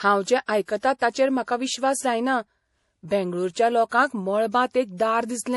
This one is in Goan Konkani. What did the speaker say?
हांव जें आयकतां ताचेर म्हाका विश्वास जायना! बेंगळूरच्या लोकांक मळबांत एक दार दिसलें!